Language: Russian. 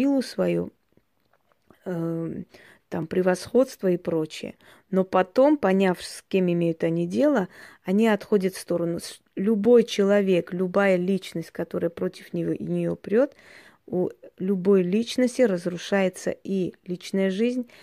свою Эм, там, превосходство и прочее. Но потом, поняв, с кем имеют они дело, они отходят в сторону. Любой человек, любая личность, которая против нее, нее прет, у любой личности разрушается и личная жизнь,